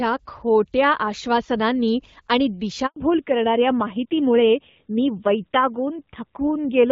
खोट्या आश्वासनांनी आणि दिशाभूल करणाऱ्या माहितीमुळे मी वैतागून थकून गेलो